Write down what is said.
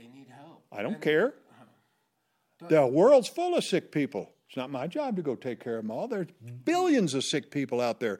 They need help. I don't and care. The world's full of sick people. It's not my job to go take care of them all. There's billions of sick people out there.